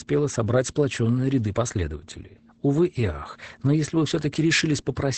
успела собрать сплоченные ряды последователей. Увы и ах, но если вы все-таки решились попросить,